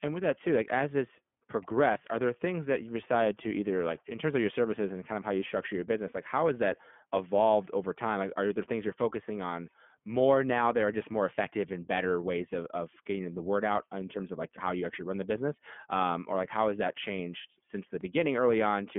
and with that too, like as this progress are there things that you've decided to either like in terms of your services and kind of how you structure your business like how has that evolved over time like are there things you're focusing on more now that are just more effective and better ways of, of getting the word out in terms of like how you actually run the business um, or like how has that changed since the beginning early on to,